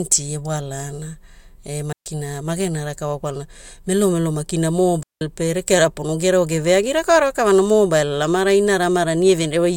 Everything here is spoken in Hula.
senti ewalana e makina magena rakava kwalana melomelo makina mobile pe rekeara pono giara wa geveagi rakava rakavana mobile alamarai, inara amarana ie venira wa